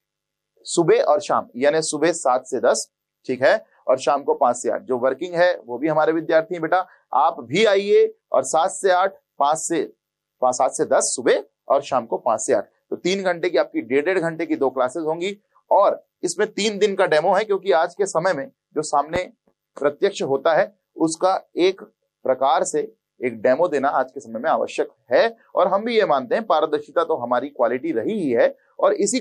सुबह और शाम यानी सुबह सात से दस ठीक है और शाम को पांच से आठ जो वर्किंग है वो भी हमारे विद्यार्थी बेटा आप भी आइए और सात से आठ पांच से पांच सात से दस सुबह और शाम को पांच से आठ तो तीन घंटे की आपकी डेढ़ डेढ़ घंटे की दो क्लासेस होंगी और इसमें तीन दिन का डेमो है क्योंकि आज के समय में जो सामने प्रत्यक्ष होता है उसका एक प्रकार से एक डेमो देना आज के समय में आवश्यक है और हम भी ये मानते हैं पारदर्शिता तो हमारी क्वालिटी रही ही है और इसी